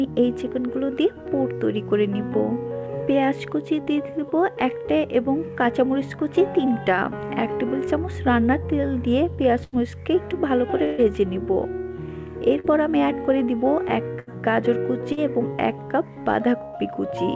এই চিকেনগুলো দিয়ে পুর তৈরি করে নিব পেঁয়াজ কুচি দিয়ে দেব একটা এবং কাঁচামরিচ কুচি তিনটা এক টেবিল চামচ রান্নার তেল দিয়ে পেঁয়াজ মরিচকে একটু ভালো করে ভেজে নিব এরপর আমি অ্যাড করে দিব এক কাপ গাজর কুচি এবং এক কাপ বাঁধাকপি কুচি